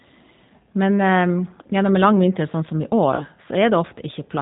Men gjennom en lang vinter sånn som i år så er det ofte ikke